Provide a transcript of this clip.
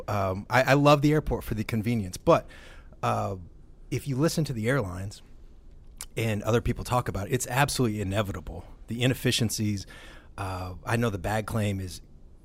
um, I, I, love the airport for the convenience. But uh, if you listen to the airlines and other people talk about it, it's absolutely inevitable. The inefficiencies. Uh, I know the bag claim is